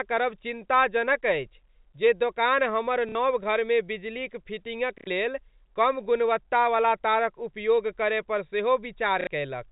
करब चिन्ताजनक अछि जे दोकान हमर नव घरमे बिजलीक फिटिंगक लेल कम गुणवत्तावला तारक उपयोग करय पर सेहो विचार कयलक।